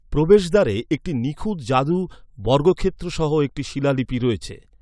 প্রবেশদ্বারে একটি নিখুঁত জাদু বর্গক্ষেত্র সহ একটি শিলালিপি রয়েছে।